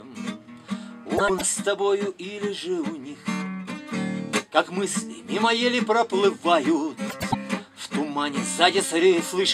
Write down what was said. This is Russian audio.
У нас с тобою или же у них. Как мысли мимо еле проплывают, В тумане сзади сырее слышен